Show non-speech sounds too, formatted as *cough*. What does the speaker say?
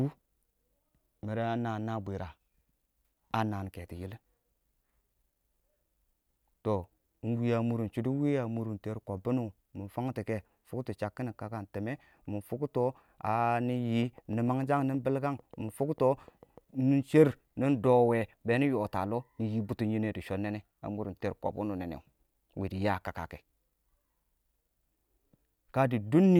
mər a naan na bwitirr a? a naan kɛtɔ yɪlɪn iɔ ingwi a mʊrrʊn shɪidɛ wɪɪn a mʊrrʊn tər kɔb bɪnɪ wɔ mɪ tangtɛke mɪ fʊkts shakkin kakan tɪmmɛ mɪ tʊktɔ *hesitation* nɪ yii nimangshang nɪ bilkikang, mɪ fʊktɔ nɪ shər nɪ doowe bɛɛ nɪ yɔtə a lɔ nɪ yii bʊtɔn niyə dɪ shonine a mʊrrʊ t`r kɔb wini wɔ wɪwɪ yaa a kakakɛ, kadi dubni